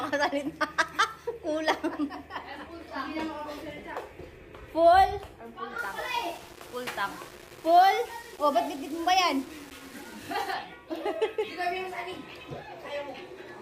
makasalita. Kulang. Full? Full tank. Full tank. Full? Oh, ba't bitbit mo ba yan?